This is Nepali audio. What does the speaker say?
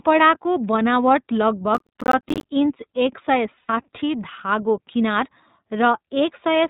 कपडाको बनावट लगभग प्रति इन्च एक सय साट्ठी धागो किनार र एक सय